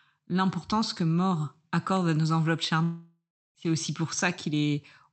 l'importance que Mort accorde à nos enveloppes charnelles. C'est aussi pour ça qu'il est